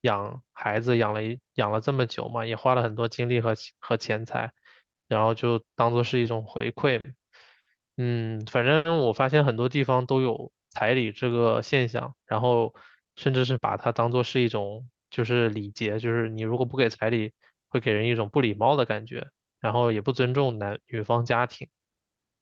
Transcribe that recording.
养孩子养了一养了这么久嘛，也花了很多精力和和钱财，然后就当做是一种回馈。嗯，反正我发现很多地方都有彩礼这个现象，然后甚至是把它当做是一种就是礼节，就是你如果不给彩礼，会给人一种不礼貌的感觉，然后也不尊重男女方家庭。